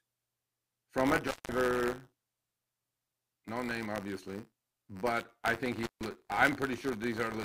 from a driver, no name, obviously, but I think he's, le- I'm pretty sure these are